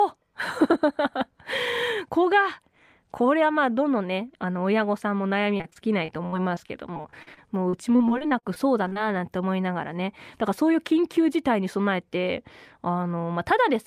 子が、これはまあ、どのね、あの、親御さんも悩みは尽きないと思いますけども、もううちも漏れなくそうだな、なんて思いながらね。だからそういう緊急事態に備えて、あの、まあ、ただで